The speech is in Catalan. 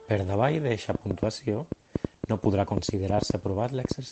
Per davall d'eixa puntuació no podrà considerar-se aprovat l'exercici.